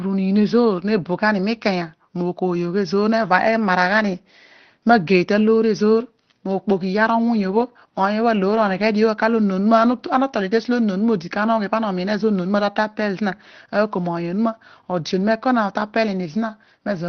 niin ezoor me bọ gha magei, kanya mo ookooyogh ezoor nemaraghan, magei talver ezoor mokpooghii awuny obho, oony olo aloor oneghe aru kar olo ana otolio te esi olo oniin unuma odi ughi pa ana omiin oniin ta tu apel zina moony onuma ode onuma ekona tapelini zina meezo